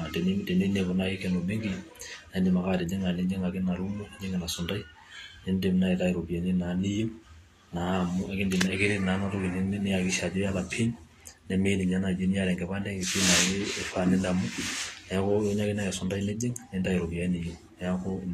ninepu naaji ikeno naaidim ake atijinga erumu nijing inasundai nitau iropiyiani naa niyieu niyakikisha ajo iyata pin, nemeyiu ninye naaji niata engipante neku ilo ake esuntai nitau iropiyiani